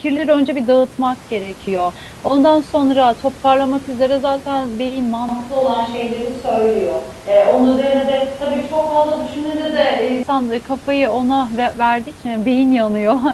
fikirleri önce bir dağıtmak gerekiyor. Ondan sonra toparlamak üzere zaten beyin mantıklı olan şeyleri söylüyor. E, onun üzerine de tabii çok fazla düşününce de insan kafayı ona ve- verdiği için yani beyin yanıyor.